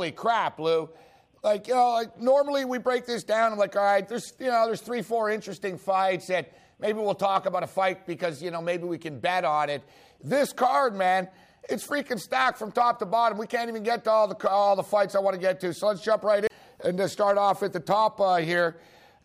crap, Lou. Like, you know, like normally we break this down. I'm like, all right, there's, you know, there's three, four interesting fights that maybe we'll talk about a fight because, you know, maybe we can bet on it. This card, man, it's freaking stacked from top to bottom. We can't even get to all the all the fights I want to get to. So let's jump right and to start off at the top uh, here